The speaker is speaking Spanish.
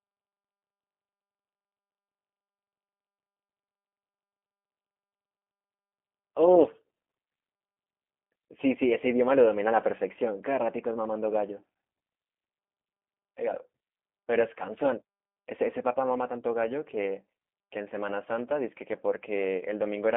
Uf, sí, sí, ese idioma lo domina a la perfección. Cada ratico es mamando gallo. Oiga, pero es cansón. Ese, ese papá mama tanto gallo que, que en Semana Santa dice que porque el domingo era